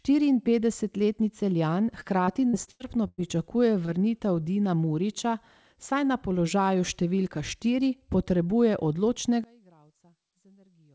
Štiriinpetdesetletni Celjan hkrati nestrpno pričakuje vrnitev Dina Muriča, saj na položaju številka štiri potrebuje odločnega igralca z energijo.